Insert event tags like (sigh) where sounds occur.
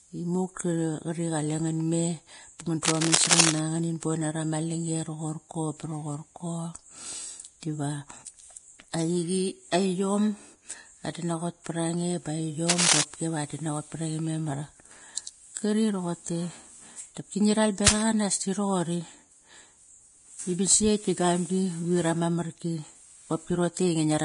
(unintelligible) qari qalengan me ngan droman saram na nganit bona rama langirong roqorko ba roqori. Diva aiqi, ai yom adanaqot parange ba ai yom kopki va adan naqot paraqi memar. Kari roqote qop ngi ral beraq anas di roqori, ngi ban si ekt gi gamgi, qoir ama marki qopki rote i ngia